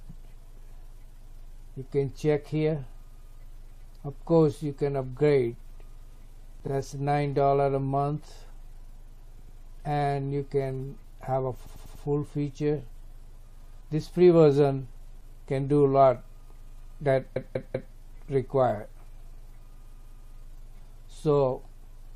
you can check here of course you can upgrade that's nine dollar a month and you can have a full feature this free version can do a lot that required so